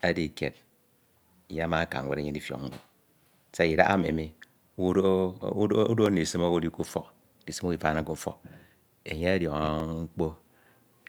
edi kied enye ama aka ñwed enyene iriọe ñwed siak idahaemi udoho, ido ndisine owu udunim k'utọk, ndisime owu ifanke k'atọk enye ọdiọnọ,